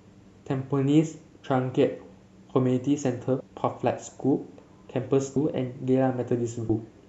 Tampines Changkat Community Centre Pathlight School Campus Two and Geylang Methodist School